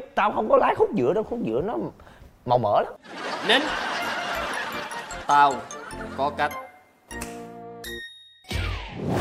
tao không có lái khúc giữa đâu khúc giữa nó màu mỡ lắm nín tao có cách